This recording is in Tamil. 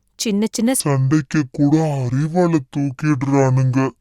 சின்ன சின்ன சண்டைக்கு கூட அரிவாளை தூக்கிடறானுங்க,